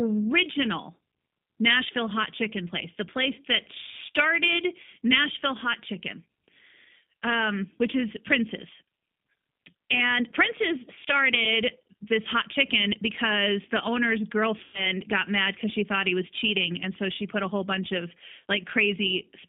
original Nashville hot chicken place, the place that started Nashville hot chicken, um, which is Prince's. And Prince's started this hot chicken because the owner's girlfriend got mad because she thought he was cheating. And so she put a whole bunch of like crazy